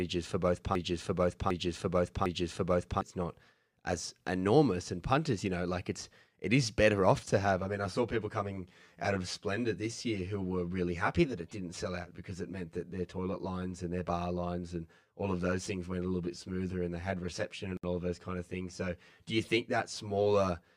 it's not as enormous. And punters, you know, like it's it is better off to have. I mean, I saw people coming out of Splendour this year who were really happy that it didn't sell out because it meant that their toilet lines and their bar lines and all of those things went a little bit smoother and they had reception and all of those kind of things. So, do you think that smaller